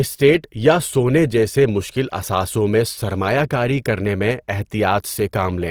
State یا سونے جیسے مشکل اثاثوں میں سرمایہ کاری کرنے میں احتیاط سے کام لیں۔